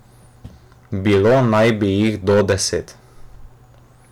Bilo naj bi jih do deset.